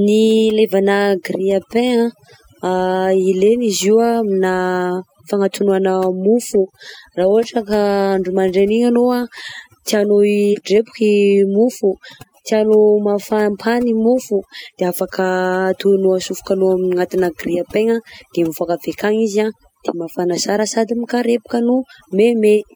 Ny ilaivana grille-pain anh ilaina izy io anh aminà fagnatonoana mofo. _x000D_ Raha ohatra ka andro mandraina iny ianao anh tianao hikarepodrepoka i mofo, tianao mafampana i mofo, de afaka ataonao asofokanao agnatinà grille-pain-gna de mivoaka avy akagny izy anh de mafana sara sady mikarepoka no maimay.